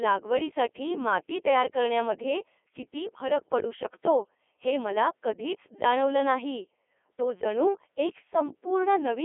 लागवडीसाठी माती तयार करण्यामध्ये किती फरक पडू शकतो हे मला कधीच जाणवलं नाही. तो जणू एक संपूर्ण नवीन